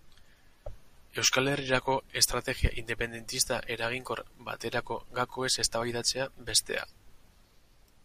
Euskal Herrirako estrategia independentista eraginkor baterako gakoez eztabaidatzea, bestea.